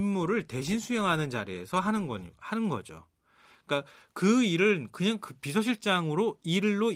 임무를 대신 수행하는 자리에서 하는 거 하는 거죠. 그러니까 그 일을 그냥 그 비서실장으로 일로